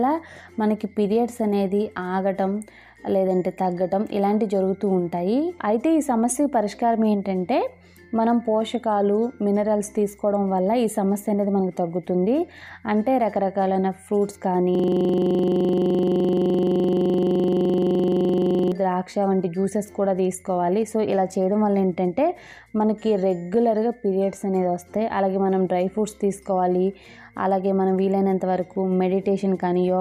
మనకి పీరియడ్స్ అనేది ఆగటం లేదంటే తగ్గటం ఇలాంటి జరుగుతూ ఉంటాయి అయితే ఈ సమస్య పరిష్కారం ఏంటంటే మనం పోషకాలు మినరల్స్ తీసుకోవడం వల్ల ఈ సమస్య అనేది మనకు తగ్గుతుంది అంటే రకరకాలైన ఫ్రూట్స్ కానీ ద్రాక్ష వంటి జ్యూసెస్ కూడా తీసుకోవాలి సో ఇలా చేయడం వల్ల ఏంటంటే మనకి రెగ్యులర్గా పీరియడ్స్ అనేది వస్తాయి అలాగే మనం డ్రై ఫ్రూట్స్ తీసుకోవాలి అలాగే మనం వీలైనంత వరకు మెడిటేషన్ కానీ